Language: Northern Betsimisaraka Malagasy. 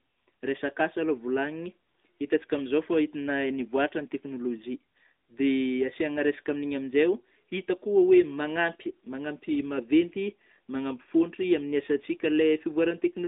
resaka asa alôha vôlagniny; hitantsika amin'izao fa hita na-nivôatra ny technologie, de asiana resaka amin'iny amin'zeo itako ho oe magnapy; magnampy maventy; magnampy fôntry amin'ny asan-tsika ilay fivoaran'ny